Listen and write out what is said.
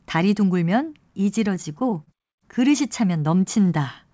달이 둥글면 이지러지고 그릇이 차면 넘친다